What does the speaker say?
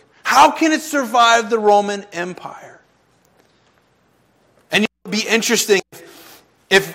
How can it survive the Roman Empire? And it would be interesting if, if,